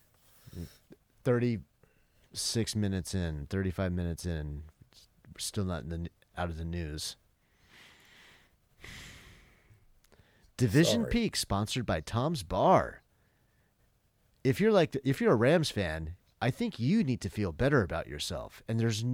36 minutes in, 35 minutes in, still not in the, out of the news. Division Sorry. Peak sponsored by Tom's Bar. If you're like if you're a Rams fan, I think you need to feel better about yourself. And there's